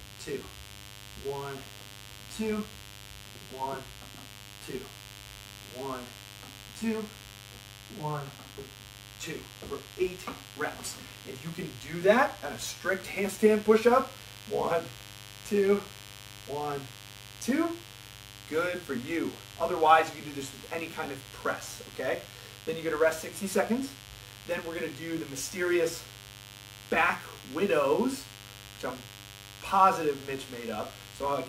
two, one, two, one, two, one, two, one, two for eight reps. If you can do that at a strict handstand push-up, one, two, one, two, good for you. Otherwise, you can do this with any kind of press, okay? Then you're gonna rest 60 seconds. Then we're gonna do the mysterious back widows, which I'm positive Mitch made up. So